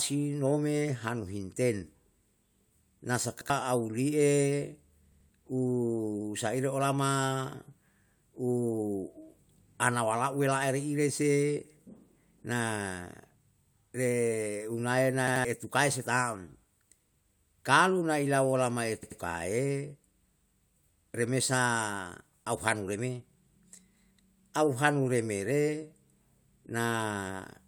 orasi nome hanuhin ten, na saka aurihe usire olama, u nanawala'uwe lae reire se na re unae na etu sukae se tam. Kalu nai ilo wolamae tukae, remesa au hanu re me, au hanu re me re na